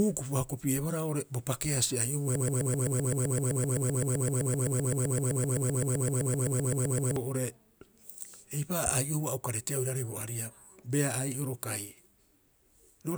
kuukuupu a hokopi'eebohara oo'ore bo pakeasii ai'obuu haia oo'ore eipa'oo a ai'ohua a uka reteea oiraarei bo ariabu, beaa ai'oro kai. Roo'ore